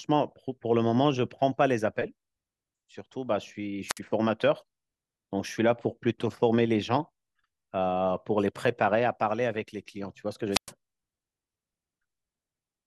franchement, pour, pour le moment, je ne prends pas les appels. Surtout, bah, je suis, je suis formateur. Donc, je suis là pour plutôt former les gens. euh, pour les préparer à parler avec les clients. Tu vois ce que je